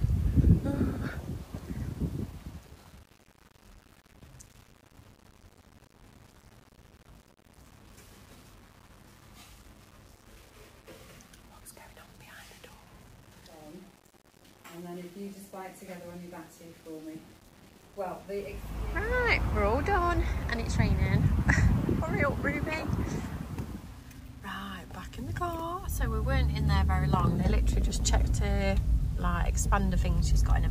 What's going on behind the door? Um, and then if you just bite together on your back teeth for me. Well, the... Right, we're all done and it's raining. Hurry up, Ruby. Right, back in the car. So we weren't in there very long. They literally just checked her like expander thing she's got in her